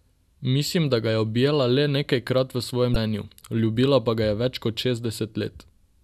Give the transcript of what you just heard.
Mislim, da ga je objela le nekajkrat v vsem svojem življenju, ljubila pa ga je več kot šestdeset let.